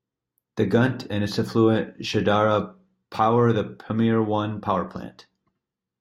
The Gunt, and its affluent Shahdara, power the Pamir I power plant.